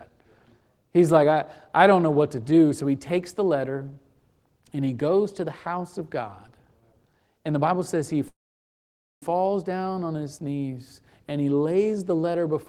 He's like, I, I don't know what to do. So he takes the letter, and he goes to the house of God. And the Bible says he falls down on his knees and he lays the letter before